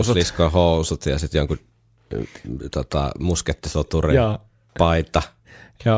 avaruusliskon housut. housut ja sitten jonkun mm, tota, muskettisoturin Joo. paita. Joo.